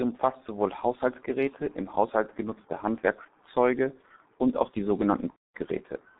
umfasst sowohl Haushaltsgeräte, im Haushalt genutzte Handwerkzeuge und auch die sogenannten Großgeräte.